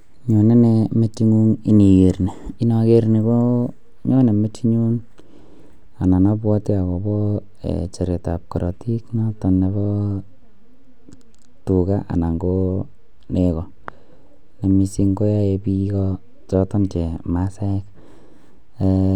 Nyone nee meting'ung' iniker ni inager ni konyonen metinyun anan abwate akobo charet ab Karatik noton Nebo tuga anan ko nego nemising koyae bik choton Che masaek